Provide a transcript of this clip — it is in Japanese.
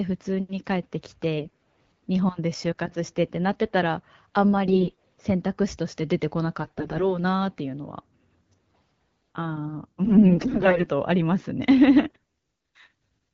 普通に帰ってきて、日本で就活してってなってたら、あんまり選択肢として出てこなかっただろうなっていうのはあーうん、考えるとありますね。